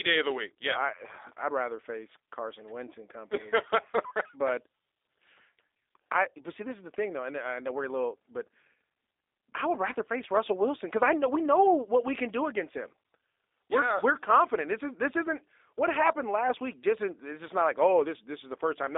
day of the week. Yeah, well, I, would rather face Carson Wentz and company. but I, but see, this is the thing though, and I know we're a little, but I would rather face Russell Wilson because I know we know what we can do against him. We're, yeah. we're confident. This is this isn't what happened last week. This is, it's just not like oh this this is the first time.